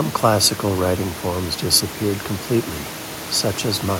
classical writing forms disappeared completely, such as